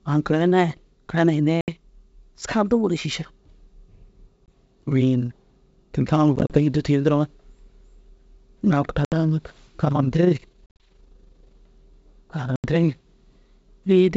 au kirainaa i kirayine hinne muskaa de buru šiša. Wûina tinda uŋko au tira ki dûrtu yentiroo mire au kiradaa amma karamtire ni karamtire ni bôyeede